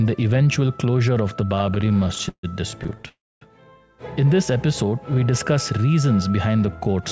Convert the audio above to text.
the eventual closure of the Babri Masjid dispute. In this episode, we discuss reasons behind the court's